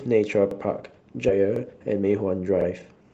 Nature Park Jalan Shaer and Mei Hwan Drive